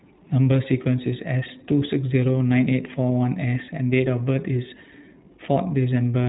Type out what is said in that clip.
Number sequence IS S two six Zero nine eight four one S and Date of birth IS four December